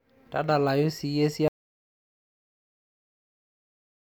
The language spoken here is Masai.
tadalayu siyie esiana